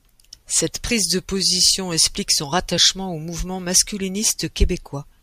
Cette prise de position explique son rattachement au mouvement masculiniste québécois.